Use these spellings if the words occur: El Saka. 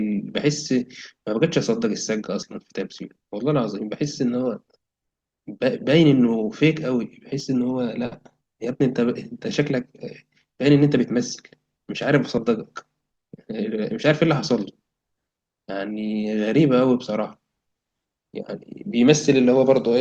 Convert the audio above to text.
قل بحس ما بقتش أصدق السقا أصلا في تمثيله والله العظيم بحس إن هو با- باين انه فيك قوي بحس ان هو لا يا ابني انت انت شكلك باين ان انت بتمثل مش عارف اصدقك مش عارف ايه اللي حصل له يعني غريبة قوي بصراحة يعني بيمثل اللي هو برضه